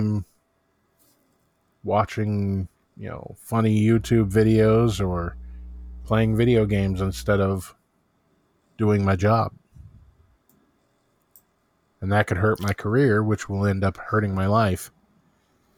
watching, you know, funny YouTube videos or playing video games instead of doing my job. And that could hurt my career, which will end up hurting my life.